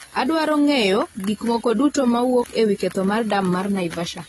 Adwaro ng'eyo gik moko duto mawuok ewi ketho mar dam mar Naivasha